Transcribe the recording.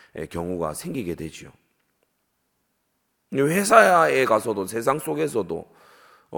예, 경우가 생기게 되지 회사에 가서도 세상 속에서도